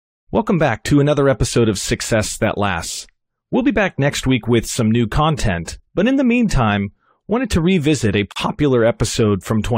Welcome back to another episode of Success That Lasts. We'll be back next week with some new content, but in the meantime, wanted to revisit a popular episode from